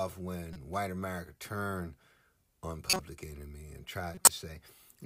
off when white America turned on Public Enemy and tried to say,